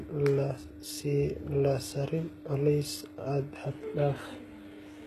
la saarin culeys xad dhaaf